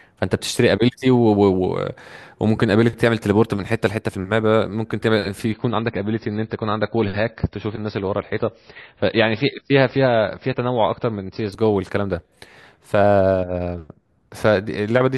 فانت بتشتري ابيلتي و... و... و... وممكن ابيلتي تعمل تليبورت من حته لحته في المابا ممكن تعمل في يكون عندك ابيلتي ان انت يكون عندك وول هاك تشوف الناس اللي ورا الحيطه فيعني في فيها فيها فيها تنوع اكتر من سي اس جو والكلام ده ف فاللعبه دي